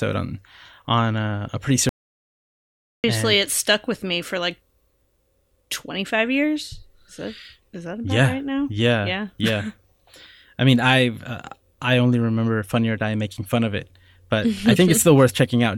on on a, a pretty serious obviously, and, it stuck with me for like 25 years. Is that is that about yeah, right now? Yeah, yeah, yeah. I mean, I uh, I only remember Funny or Die making fun of it but I think it's still worth checking out